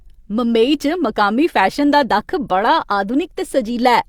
मंबई च मकामी फैशन दा दक्ख बड़ा आधुनिक ते सजीला